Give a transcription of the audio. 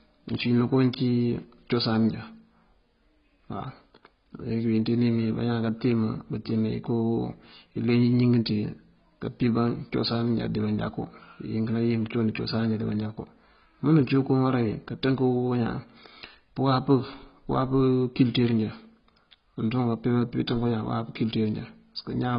uncína kooncí wí cosan njá waw. Leegi ţí inim iyí bañaan kantíima buntíima inkoo ileenj iñingiţ iyí kampiban cosan njá dí manjakú inkëna yënk cíwun cosan njá manjakú. Umënţun cíwun koo uwará wí kanţënk wun bañaan pëwáap pëwáap kulëtur njá manjaká. Umënţa wun kape pënţënk bañaan pëwáap kulëtur njá. Pasëk ñaan